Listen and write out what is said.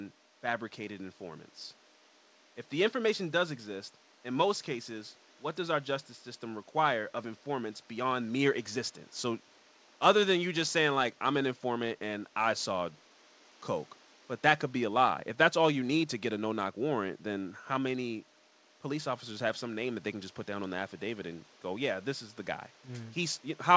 fabricated informants? If the information does exist, in most cases, what does our justice system require of informants beyond mere existence? So, other than you just saying like I'm an informant and I saw coke, but that could be a lie. If that's all you need to get a no knock warrant, then how many police officers have some name that they can just put down on the affidavit and go, yeah, this is the guy. Mm. He's how